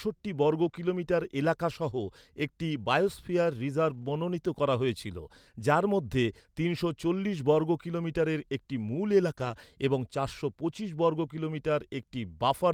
পঁয়ষট্টি বর্গ কিলোমিটার এলাকা সহ একটি বায়োস্ফিয়ার রিজার্ভ মনোনীত করা হয়েছিল, যার মধ্যে তিনশো চল্লিশ বর্গ কিলোমিটারের একটি মূল এলাকা এবং চারশো পঁচিশ বর্গ কিলোমিটার একটি বাফার